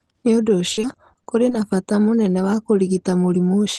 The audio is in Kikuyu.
Nĩ ũndũ ũcio, kũrĩ na bata mũnene wa kũrigĩta mũrimũ ũcio.